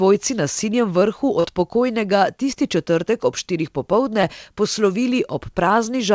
svojci na Sinjem Vrhu od pokojnega tisti četrtek ob štirih popoldne poslovili ob prazni